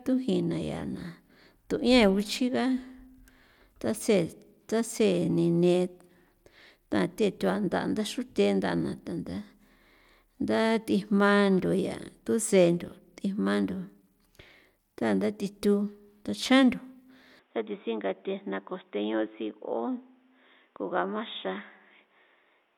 vito jina yaa tu'ien uchiga thase thase nine tathe thuanda ndaxrute ndana tanda nda thji jma ntho ya thuse ntho thi jma ndo tanda thitu chjan ndo ndase singathen na costeño si'o kugamaxra